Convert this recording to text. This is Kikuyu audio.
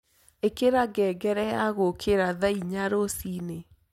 ĩkĩra ngengere ya gũũkĩra thaa ĩnya rũcĩĩnĩ